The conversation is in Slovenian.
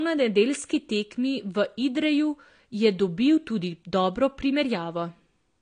na nedeljski tekmi v Idreju je dobil tudi dobro primerjavo.